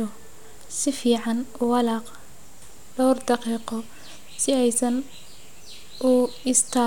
si fiican u walaaq dhowr daqiiqo si aysan u is